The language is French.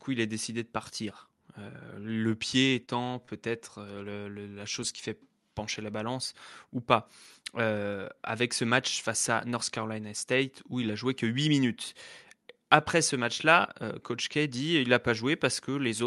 coup il ait décidé de partir. le pied étant peut-être la chose qui fait pencher la balance ou pas. avec ce match face à North Carolina State où il a joué que 8 minutes après ce match-là, euh, Coach K dit il n'a pas joué parce que les